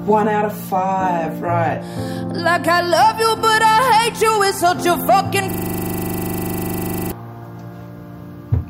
One out of five, right. Like I love you, but I hate you, it's such a fucking